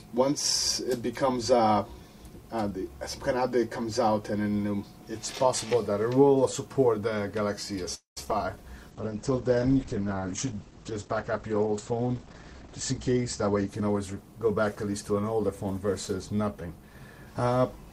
once it becomes uh, uh, the, some kind of update comes out, and then um, it's possible that it will support the Galaxy S5. But until then, you can uh, you should just back up your old phone, just in case. That way, you can always go back at least to an older phone versus nothing. Uh,